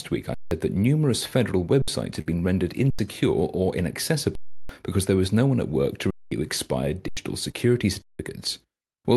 week I said that numerous federal websites had been rendered insecure or inaccessible because there was no one at work to renew expired digital security certificates. Well,